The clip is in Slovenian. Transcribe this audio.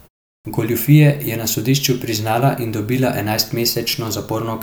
Goljufije je na sodišču priznala in dobila enajstmesečno zaporno